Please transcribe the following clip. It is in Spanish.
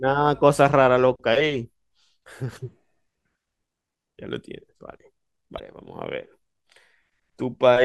Nada, cosas raras locas ahí. Ya lo tienes, vale. Vale, vamos a ver. ¿Tu